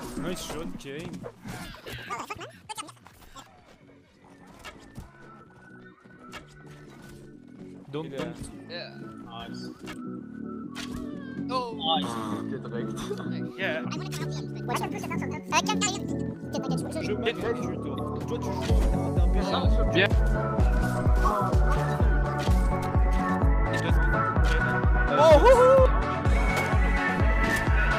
Nice shot, Kane. Don't, don't. Yeah. Nice. Oh! Nice. Yeah. Je mets Toi, tu joues